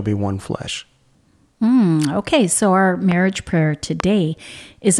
be one flesh. Mm, okay, so our marriage prayer today is